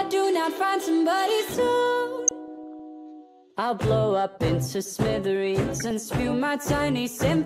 do not find somebody soon, I'll blow up into smithereens and spew my tiny